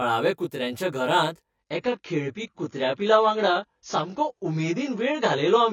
थळाव्या कुत्र्यांच्या घरांत एका खेळपी कुत्र्या पिलावांगडा सामको उमेदीन वेळ घालयलो आमी.